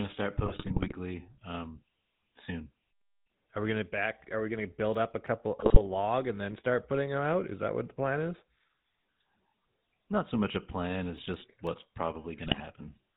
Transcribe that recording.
to start posting weekly. Um, soon. Are we going to back? Are we going to build up a couple, a little log, and then start putting them out? Is that what the plan is? Not so much a plan as just what's probably going to happen.